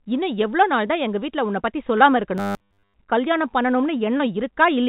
இன்னும் எவ்ளோ நாள் தான் எங்க வீட்ல உன்ன பத்தி சொல்லாம இருக்கணும்? கல்யாணம் பண்ணனும்னு எண்ணம் இருக்கா